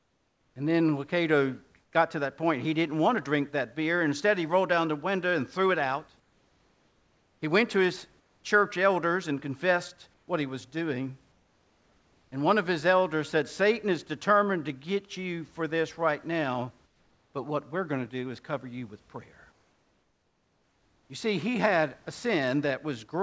and then Lucado got to that point. He didn't want to drink that beer. Instead, he rolled down the window and threw it out. He went to his church elders and confessed what he was doing. And one of his elders said, Satan is determined to get you for this right now, but what we're going to do is cover you with prayer. You see, he had a sin that was